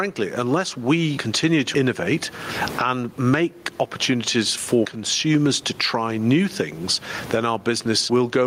frankly, unless we continue to innovate and make opportunities for consumers to try new things, then our business will go